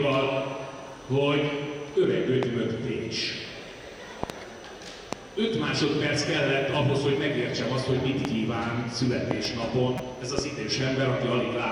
zoknival, hogy öreg is. Öt másodperc kellett ahhoz, hogy megértsem azt, hogy mit kíván születésnapon ez az idős ember, aki alig lát,